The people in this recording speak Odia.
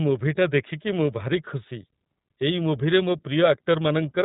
ମୁଭିଟା ଦେଖିକି ମୁଁ ଭାରି ଖୁସି । ଏଇ ମୁଭିରେ ମୋ' ପ୍ରିୟ ଆକ୍ଟରମାନଙ୍କର